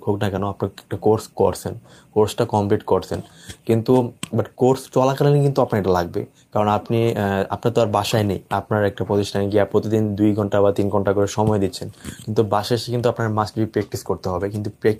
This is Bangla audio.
হোক না কেন আপনার একটা কোর্স করছেন কোর্সটা কমপ্লিট করছেন কিন্তু বাট কোর্স চলাকালীন কিন্তু আপনার এটা লাগবে কারণ আপনি আপনার তো আর বাসায় নেই আপনার একটা প্রতিষ্ঠানে গিয়ে প্রতিদিন দুই ঘন্টা বা তিন ঘন্টা করে সময় দিচ্ছেন কিন্তু বাসায় এসে কিন্তু আপনার মাস্ট বি প্র্যাকটিস করতে হবে কিন্তু প্র্যাকটিস